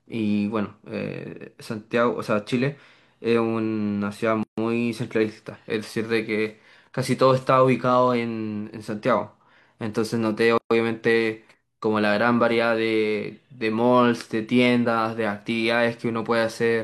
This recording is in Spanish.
Y bueno, eh, Santiago, o sea, Chile es una ciudad muy centralista. Es decir, de que casi todo está ubicado en, en Santiago. Entonces noté obviamente como la gran variedad de, de malls, de tiendas, de actividades que uno puede hacer